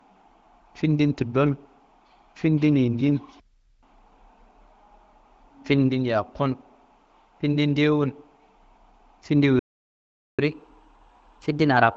findi tullon, findin yindin, findin yakkun, findin dewun, findi wuri, findin arakkun,